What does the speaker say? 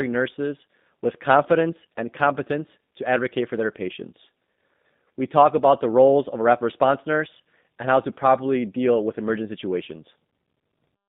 nurses with confidence and competence to advocate for their patients. We talk about the roles of a rapid response nurse and how to properly deal with emergent situations.